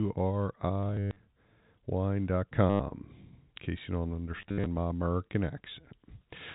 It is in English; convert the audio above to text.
R I wine.com, in case you don't understand my American accent.